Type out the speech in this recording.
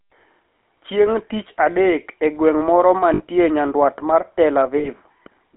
Chieng` Tich Adek e gweng` moro mantie nyandwat mar Tel Aviv,